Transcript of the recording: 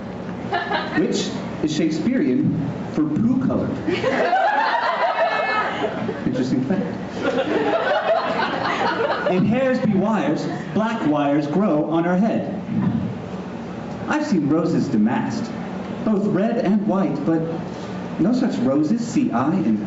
which is Shakespearean for blue colored. Interesting fact. If hairs be wires, black wires grow on her head. I've seen roses damasked, both red and white, but no such roses see I in